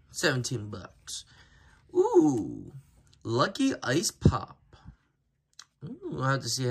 17 bucks. Ooh. Lucky Ice Pop. Ooh, we'll have to see